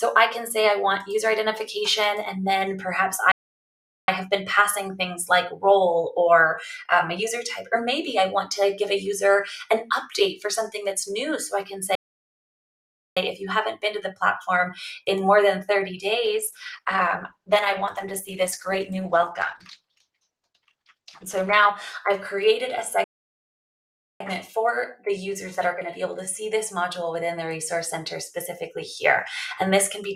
So I can say I want user identification, and then perhaps I have been passing things like role or um, a user type. Or maybe I want to give a user an update for something that's new. So I can say, if you haven't been to the platform in more than 30 days, um, then I want them to see this great new welcome. So now I've created a segment for the users that are going to be able to see this module within the Resource Center specifically here. And this can be